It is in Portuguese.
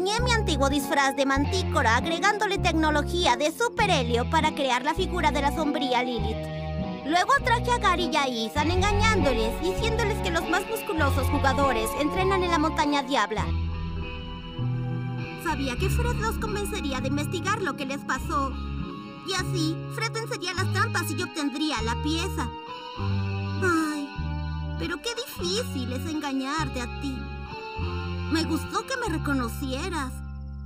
mi antiguo disfraz de mantícora agregándole tecnología de Super Helio para crear la figura de la sombría Lilith. Luego traje a Gary y a engañándoles, diciéndoles que los más musculosos jugadores entrenan en la montaña Diabla sabía que Fred los convencería de investigar lo que les pasó. Y así, Fred vencería las trampas y yo obtendría la pieza. Ay, pero qué difícil es engañarte a ti. Me gustó que me reconocieras.